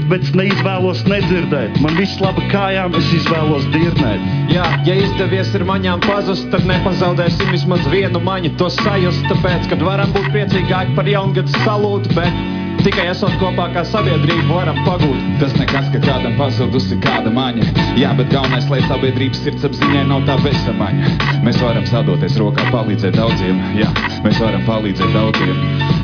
bet es neizvēlos nedzirdēt zaudēt. Man viss laba kājām, es izvēlos dirnēt. Jā, ja izdevies ar maņām pazust, tad nepazaudēsim vismaz vienu maņu. To sajust, tāpēc, kad varam būt priecīgāki par jaungadu salūtu. Bet... Tikai esot kopā kā sabiedrība, varam pagūt. Tas nekas, ka kādam pazudusi kāda maņa. Jā, bet galvenais, lai sabiedrības sirdsapziņai nav tā bezsamaņa. Mēs varam sadoties rokā, palīdzēt daudziem. Jā, mēs varam palīdzēt daudziem.